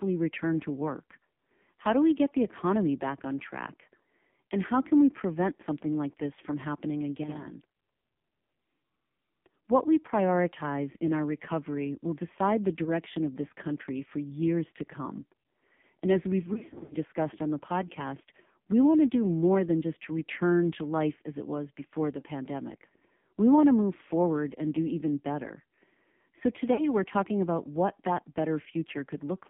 return to work? How do we get the economy back on track? And how can we prevent something like this from happening again? What we prioritize in our recovery will decide the direction of this country for years to come. And as we've recently discussed on the podcast, we want to do more than just to return to life as it was before the pandemic. We want to move forward and do even better. So today we're talking about what that better future could look